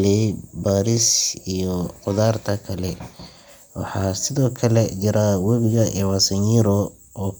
galley, bariis, sisin iyo khudaarta kale. Waxaa sidoo kale jira wabiga Ewaso Nyiro oo